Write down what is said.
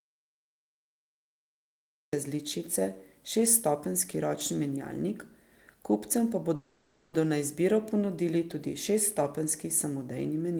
različice šeststopenjski ročni menjalnik, kupcem pa bodo na izbiro ponudili tudi šeststopenjski samodejni